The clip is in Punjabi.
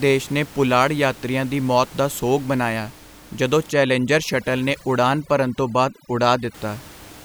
ਦੇਸ਼ ਨੇ ਪੁਲਾੜ ਯਾਤਰੀਆਂ ਦੀ ਮੌਤ 'ਤੇ ਸੋਗ ਮਨਾਇਆ ਜਦੋਂ ਚੈਲੇਂਜਰ ਸ਼ਟਲ ਨੇ ਉਡਾਣ ਭਰਨ ਤੋਂ ਬਾਅਦ ਉਡਾ ਦਿੱਤਾ।